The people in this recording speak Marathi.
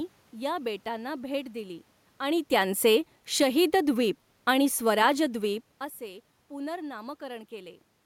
या बेटांना भेट दिली आणि त्यांचे 'शहीद द्वीप' आणि 'स्वराज द्वीप' असे पुनर्नामकरण केले.